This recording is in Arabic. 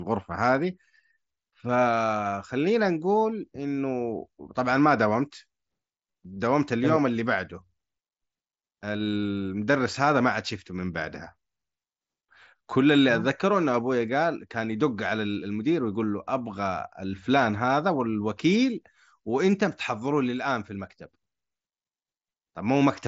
الغرفه هذه فخلينا نقول انه طبعا ما داومت داومت اليوم اللي بعده المدرس هذا ما عاد شفته من بعدها كل اللي اتذكره انه ابويا قال كان يدق على المدير ويقول له ابغى الفلان هذا والوكيل وانت بتحضروا لي الان في المكتب طب مو مكتب